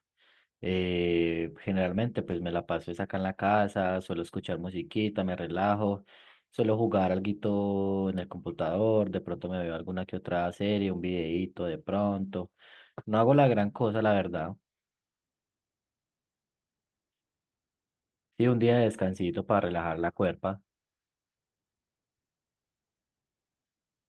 eh, generalmente, pues me la paso es acá en la casa, suelo escuchar musiquita, me relajo, suelo jugar alguito en el computador, de pronto me veo alguna que otra serie, un videíto de pronto. No hago la gran cosa, la verdad. Sí, un día de descansito para relajar la cuerpa.